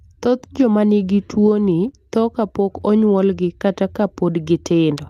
Thoth joma nigi tuwoni tho kapok onyuolgi kata ka pod gitindo.